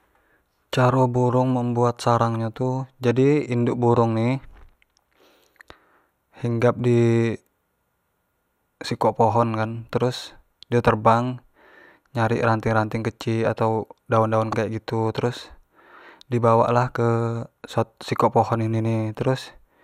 caro burung membuat sarang nyo tu, jadi induk burung nyo ni hinggap di sikok pohon kan, terus dio terbang nyari ranting-ranting kecik, atau daun-daun gitu, terus di bawaklah ke sat sikok pohon ini ni, terus,